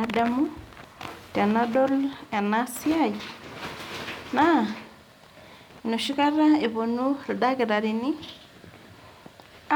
nadamu tenadol enasia naa enoshi kata teneponu ildakitarini